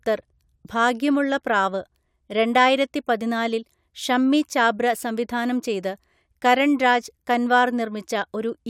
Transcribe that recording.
(ഭാഗ്യമുള്ള പ്രാവ്) രണ്ടായിരത്തിപതിനാലില്‍ ഷമ്മി ചാബ്ര സംവിധാനം ചെയ്ത് കരൺ രാജ് കൻവാർ നിർമ്മിച്ച ഒരു